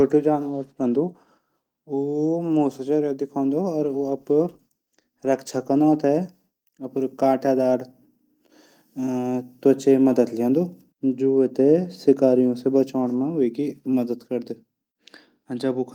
छुटू जानवर हूंदू। ऊ मूशू जनों दिखौदू। ऊ अपडी रक्षा कनो थै। ऊ काटादार त्वचा मदद लींदू। जू वेथे शिकारियों से बचौण मा मदद करदू। जब ऊ